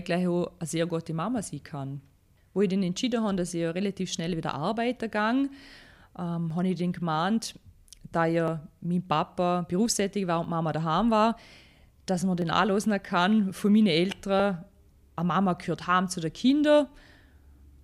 zeitgleich auch eine sehr gute Mama sein kann. Wo ich dann entschieden habe, dass ich relativ schnell wieder arbeiten gehe, ähm, habe ich dann gemeint, da ja mein Papa berufstätig war und Mama daheim war, dass man den anlassen kann von meinen Eltern, eine Mama gehört heim zu den Kindern,